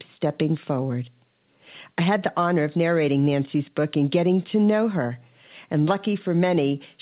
stepping forward. I had the honor of narrating Nancy's book and getting to know her. And lucky for many,